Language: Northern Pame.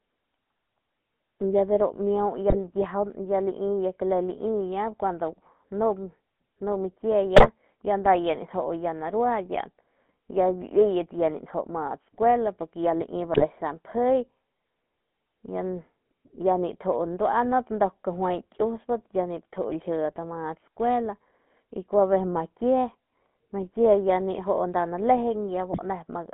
nuu mike ya ni nju ya nda narua ya lieyet nip tjuu amadat scuela porque limi